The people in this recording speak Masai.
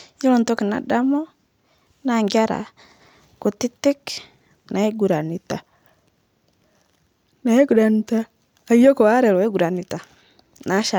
yiolo ntoki nadamu, naa nkera, kutitik naiguranita, naiguranita layiok oare loiguranita, naashake